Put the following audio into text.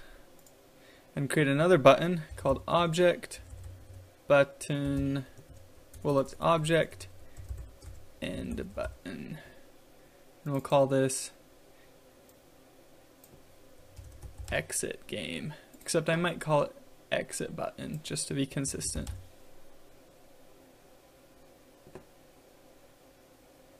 and create another button called object button. Well, it's object and button. And we'll call this exit game. Except I might call it exit button just to be consistent.